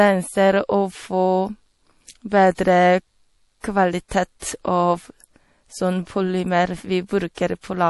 renser å få bedre kvalitet av sånn polymer vi bruker på